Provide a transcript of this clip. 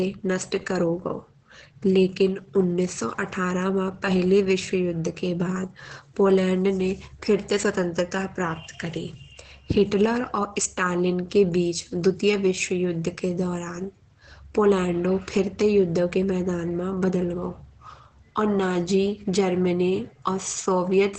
ते नष्ट करौ गओ। लेकिन उन्नीस सौ अठारह मा पहले विश्वयुद्ध के बाद पोलैंड ने फिर से स्वतंत्रता प्राप्त करी। हिटलर और स्टालिन के बीच दुसरे विश्वयुद्ध के दोरान पोलैंडौ फिर ते युद्धो के मैदान मा बदल गओ। और नाज़ी जर्मनी और सोवियत